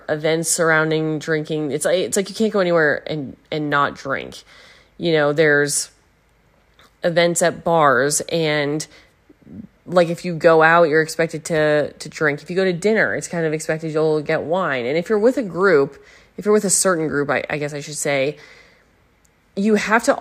events surrounding drinking. It's like, it's like you can't go anywhere and, and not drink. You know, there's events at bars and like if you go out you're expected to to drink if you go to dinner it's kind of expected you'll get wine and if you're with a group if you're with a certain group I, I, guess i should say you have to